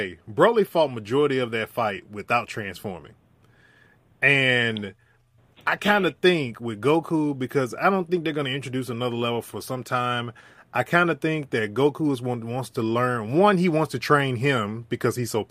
Broly fought majority of that fight without transforming, and I kind of think with Goku because I don't think they're going to introduce another level for some time. I kind of think that Goku is one wants to learn. One, he wants to train him because he's so